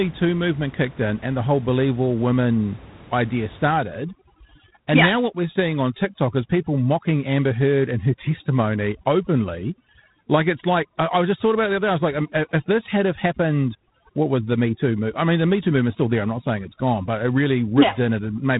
Too movement kicked in and the whole believe all women idea started, and yeah. now what we're seeing on TikTok is people mocking Amber Heard and her testimony openly. Like it's like I, I just thought about it the other day. I was like, um, if this had have happened what was the Me Too move? I mean, the Me Too is still there. I'm not saying it's gone, but it really ripped yeah. in it. maybe